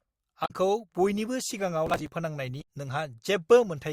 आंखौ बयनिबो सिगाङाव लाजि फोनांनायनि नोंहा जेबो मोन्थाय